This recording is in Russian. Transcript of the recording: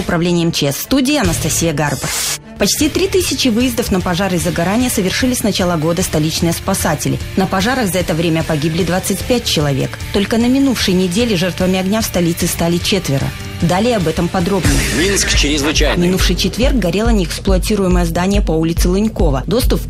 управление МЧС. Студия Анастасия Гарба. Почти 3000 выездов на пожары и загорания совершили с начала года столичные спасатели. На пожарах за это время погибли 25 человек. Только на минувшей неделе жертвами огня в столице стали четверо. Далее об этом подробнее. Минск чрезвычайный. Минувший четверг горело неэксплуатируемое здание по улице Лынькова, доступ в